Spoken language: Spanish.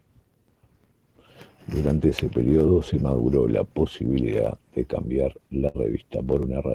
Durante ese período se maduró la posibilidad de cambiar la revista por una